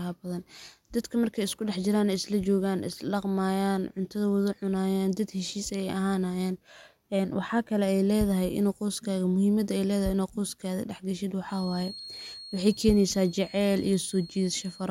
badan . Dadka markey isku dhax jiraan, isla jogaan ay isla dhaqmayaan, cuntada wada cunayaan dad heshiis eh ayey ahanayaan. Eee waxa kale ay ledahay in qoskaada, muhimadda ay ledahay in qoyskaada dhax gashid waxa waye ,waxey keneysaa jeceyl iyo soo jiidasho fara